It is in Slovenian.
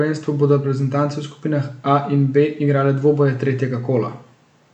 prvenstvu bodo reprezentance v skupinah A in B igrale dvoboje tretjega kola.